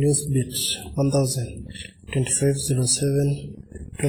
Newsbeat 1000 25/07/2017.